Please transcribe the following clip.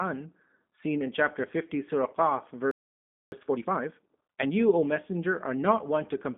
Quran, seen in chapter 50, Surah Qaf, verse 45 And you, O Messenger, are not one to compel